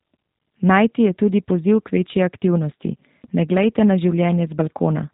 Najti je tudi poziv k večji aktivnosti: "Ne glejte na življenje z balkona!